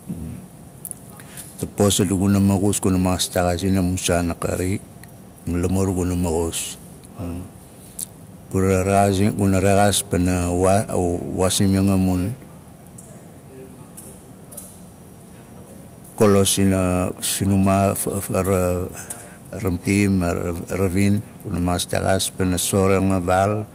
Tapos a du guna soxot guna maxus guna maas texaazing a mun saan a kari mma lamur guna maxus guna maas texaas pana waasang a mun kolos sina sinuma aramti ma ara- ravin guna maastexaas pana sorang a vaal a